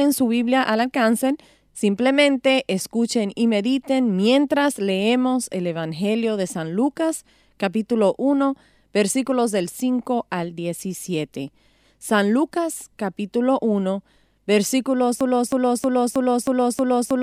su Biblia al alcance, simplemente escuchen y mediten mientras leemos el Evangelio de San Lucas, capítulo 1, versículos del 5 al 17. San Lucas capítulo 1, versículos 17.